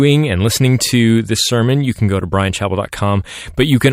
and listening to this sermon, you can go to bryanchapell.com, but you can